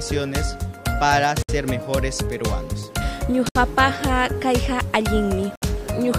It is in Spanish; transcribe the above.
generaciones para ser mejores peruanos.